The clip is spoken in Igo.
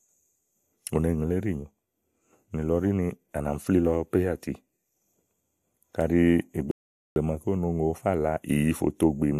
ù ne ŋlè íɖì nyo nìlɔ ɖíni à nà mi flílɔ péyàti, kàɖi ìgbè màaké èé fa làa ìyì i fò to gbìnè